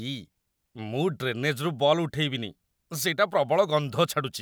ଛିଃ, ମୁଁ ଡ୍ରେନେଜ୍‌ରୁ ବଲ୍ ଉଠେଇବିନି । ସେଇଟା ପ୍ରବଳ ଗନ୍ଧ ଛାଡ଼ୁଚି ।